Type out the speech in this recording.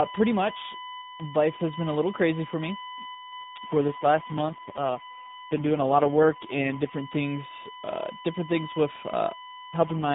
pretty much, life has been a little crazy for me for this last month. Uh, been doing a lot of work and different things, uh, different things with uh, helping my